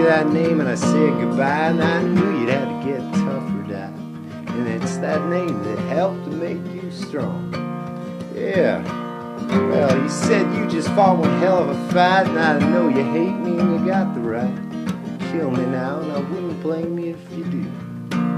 that name and I said goodbye. And I knew you'd have to get tough or die. And it's that name that helped to make you strong. Yeah. Well, you said you just fought one hell of a fight, and I know you hate me and you got the right. Kill me now, and I wouldn't blame you if you do.